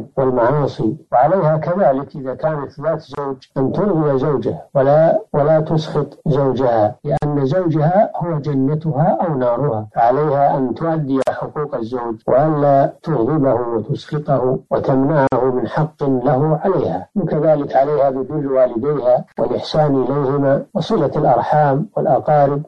والمعاصي وعليها كذلك إذا كانت ذات زوج أن ترضي زوجها ولا ولا تسخط زوجها لأن زوجها هو جنتها أو نارها فعليها أن تؤدي حقوق الزوج وألا تغضبه وتسخطه وتمنعه من حق له عليها وكذلك عليها ببر والديها والإحسان إليهما وصلة الأرحام الأرحام والأقارب